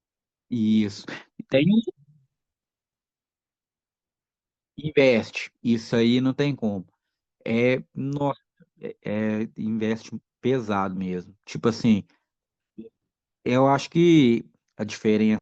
Isso. E Tem um que investe. Isso aí não tem como. É, nossa, é, é- investe pesado mesmo. Tipo assim, eu acho que a diferença